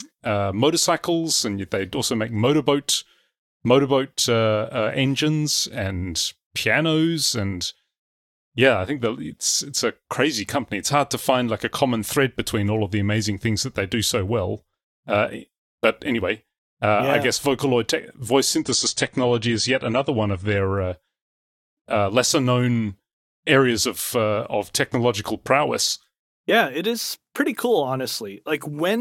uh, motorcycles, and they also make motorboat motorboat uh, uh, engines and pianos and yeah, I think it's it's a crazy company. It's hard to find like a common thread between all of the amazing things that they do so well. Uh, but anyway, uh, yeah. I guess Vocaloid te- voice synthesis technology is yet another one of their uh, uh lesser known areas of uh, of technological prowess. Yeah, it is pretty cool, honestly. Like when